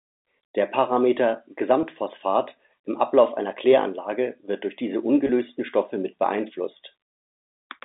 Der Parameter Gesamt-Phosphat im Ablauf einer Kläranlage wird durch diese ungelösten Stoffe mit beeinflusst.